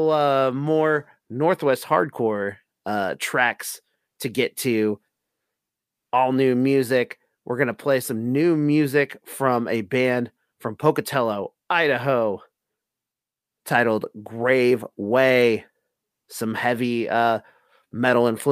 uh, more Northwest hardcore uh, tracks to get to. All new music. We're gonna play some new music from a band from Pocatello, Idaho, titled Grave Way. Some heavy uh, metal influenced